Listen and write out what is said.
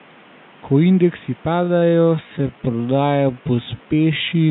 Ko indeksi padajo, se prodaja pospeši